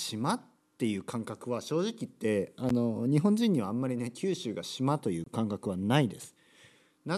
島っていう感覚は正直言ってあの日本人にはあんまりね九州が島という感覚はないです。な